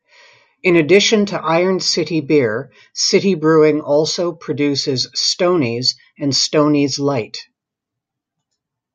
In addition to Iron City Beer, City Brewing also produces Stoney's and Stoney's Light.